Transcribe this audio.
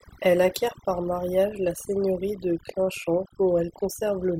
Elle acquiert par mariage la seigneurie de Clinchamps, dont elle conserve le